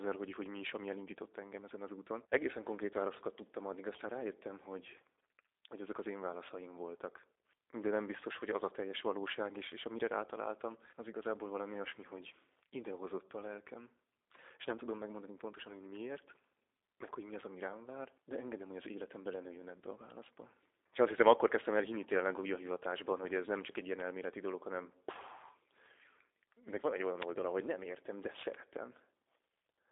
ezzel, hogy, hogy mi is, ami elindított engem ezen az úton. Egészen konkrét válaszokat tudtam adni, aztán rájöttem, hogy, hogy azok az én válaszaim voltak. De nem biztos, hogy az a teljes valóság, és, és amire rátaláltam, az igazából valami olyasmi, hogy idehozott a lelkem. És nem tudom megmondani pontosan, hogy miért, meg hogy mi az, ami rám vár, de engedem, hogy az életem belenőjön ebbe a válaszba. És azt hiszem, akkor kezdtem el hinni tényleg a hivatásban, hogy ez nem csak egy ilyen elméleti dolog, hanem puh, ennek van egy olyan oldala, hogy nem értem, de szeretem.